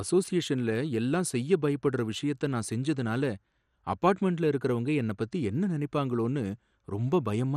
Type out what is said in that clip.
அசோசியேஷன்ல எல்லாம் செய்ய பயப்படுற விஷயத்த நான் செஞ்சதுனால அபார்ட்மெண்ட்ல இருக்கிறவங்க என்ன பத்தி என்ன நினைப்பாங்களோனு ரொம்ப பயமா